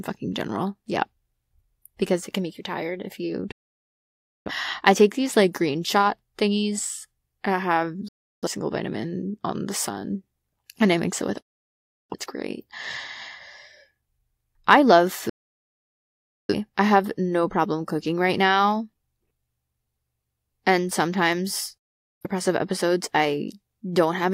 fucking general. Yep because it can make you tired if you I take these like green shot thingies. I have single vitamin on the sun and I mix it with it's great. I love food. I have no problem cooking right now. And sometimes depressive episodes I don't have